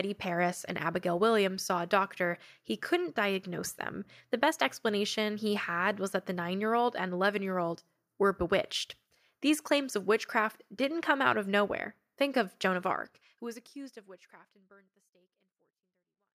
Betty Parris and Abigail Williams, saw a doctor, he couldn't diagnose them. The best explanation he had was that the nine year old and 11 year old were bewitched. These claims of witchcraft didn't come out of nowhere. Think of Joan of Arc, who was accused of witchcraft and burned at the stake in 1431.